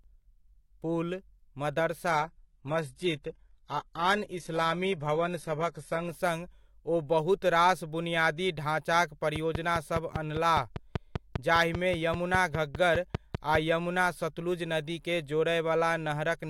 पुल, मदरसा, मस्जिद, आ आन इस्लामी भवनसभक सङ्ग सङ्ग ओ बहुत रास बुनियादी ढाञ्चाक परियोजनासभ अनलाह, जाहिमे यमुना घग्गर आ यमुना सतलुज नदीकेँ जोड़यवला नहरक